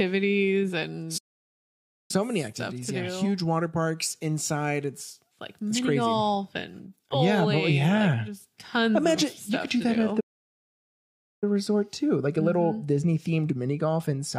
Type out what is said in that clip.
activities and so many activities. Yeah, do. huge water parks inside. It's like it's mini crazy. golf and bowling. Yeah, well, yeah. Like, just tons. Imagine you could do that do. at the resort too, like a mm-hmm. little Disney themed mini golf inside.